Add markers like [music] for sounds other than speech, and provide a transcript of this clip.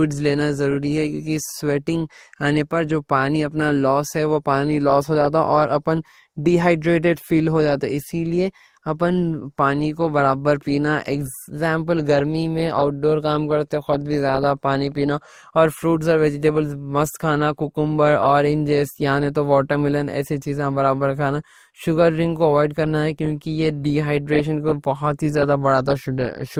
فلوئڈز لینا ضروری ہے، کیونکہ سویٹنگ آنے پر جو پانی اپنا لوس ہے وہ پانی لوس ہو جاتا اور اپن ڈی ہائیڈریٹڈ فیل ہوتا۔ اسی لیے اپن پانی کو برابر پینا؛ ایگزامپل، گرمی میں آؤٹ ڈور کام کرتے خود بھی زیادہ پانی پینا، اور فروٹس اور [hesitation] ویجیٹیبلز مست کھانا۔ ککمبر اور اورنجز، یعنی واٹر میلن، ایسی چیزیں برابر کھانا۔ شوگر ڈرنک کو اوائڈ کرنا ہے کیونکہ یہ ڈی ہائیڈریشن کو بہت زیادہ بڑھاتا۔